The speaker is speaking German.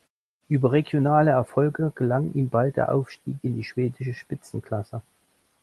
Über regionale Erfolge gelang ihm bald der Aufstieg in die schwedische Spitzenklasse.